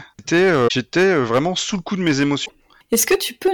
j'étais euh, euh, vraiment sous le coup de mes émotions. Est-ce que tu peux